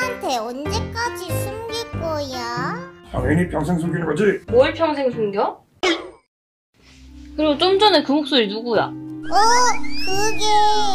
언제까지 숨길 거야? 당연히 평생 숨기는 거지. 뭘 평생 숨겨? 그리고 좀 전에 그 목소리 누구야? 어, 그게